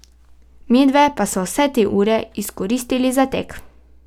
Midve pa sva vse te ure izkoristili za tek.